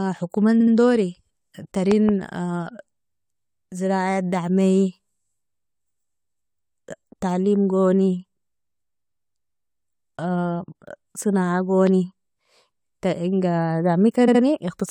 - hokoman dori tarin, zeraa daami, taliemgoni, senagoni inga damikani